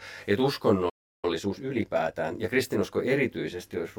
että uskonnollisuus ylipäätään ja kristinusko erityisesti olisi